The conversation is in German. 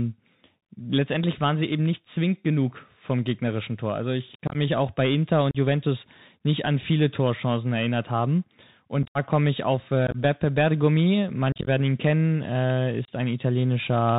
letztendlich waren sie eben nicht zwingend genug vom gegnerischen Tor. Also ich kann mich auch bei Inter und Juventus nicht an viele Torchancen erinnert haben. Und da komme ich auf äh, Beppe Bergomi. Manche werden ihn kennen, äh, ist ein italienischer